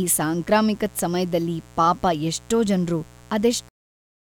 ಸಾಂಕ್ರಾಮಿಕದ್ ಸಮಯ್ದಲ್ಲಿ ಪಾಪ ಎಷ್ಟೋ ಜನ್ರು ಅದೆಷ್ಟೋ ಪ್ರೀತಿಪಾತ್ರರನ್ನ